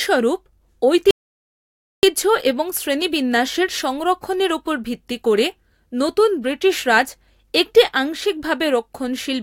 ফলস্বরূপ, ঐতিহ্য এবং শ্রেণিবিন্যাসের সংরক্ষণের ওপর ভিত্তি করে নতুন ব্রিটিশ রাজ একটি আংশিকভাবে রক্ষণশীল